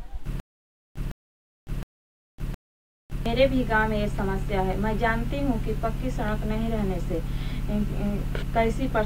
मेरे भी गांव में ये समस्या है मैं जानती हूँ कि पक्की सड़क नहीं रहने से कैसी